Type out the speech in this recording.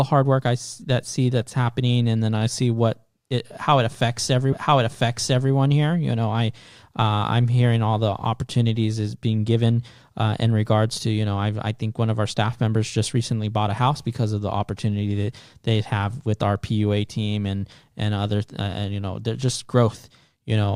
the hard work I s- that see that's happening, and then I see what it how it affects everyone here. You know, I uh, I'm hearing all the opportunities is being given. Uh, in regards to you know i I think one of our staff members just recently bought a house because of the opportunity that they have with our PUA team and and other uh, and you know just growth you know